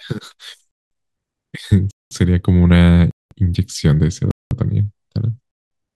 Sería como una inyección de serotonina. ¿verdad?